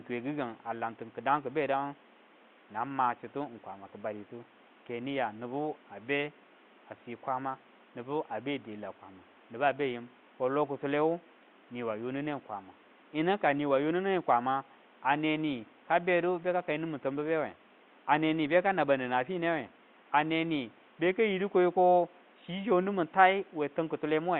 kikang a lantu kidangu kibedangu nang ma chitu kwama ki baditu keniyal nibu a be a si kwama, nibu abe dila kwam niba be yim ko lokitule wu niwa yoninne ng kwama yinu ka niwa yoninne kwama a neni ka bedu beka kainimin timbibewa aneni beka naba nina finewe a neni bekayidu ko yiko chi yo nimin tai we tim kitule mewe